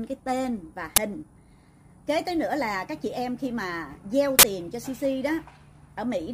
cái tên và hình kế tới nữa là các chị em khi mà gieo tiền cho CC đó ở Mỹ